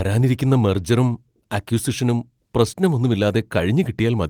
വരാനിരിക്കുന്ന മെർജറും അക്വിസിഷനും പ്രശ്നമൊന്നും ഇല്ലാതെ കഴിഞ്ഞുകിട്ടിയാൽ